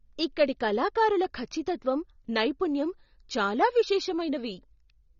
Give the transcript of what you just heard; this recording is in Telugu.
ఇక్కడి కళాకారుల ఖచ్చితత్వం, నైపుణ్యం చాలా విశేషమైనవి.